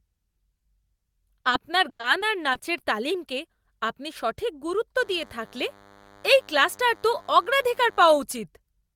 আপনার গান আর নাচের তালিমকে আপনি সঠিক গুরুত্ব দিয়ে থাকলে এই ক্লাসটার তো অগ্রাধিকার পাওয়া উচিত!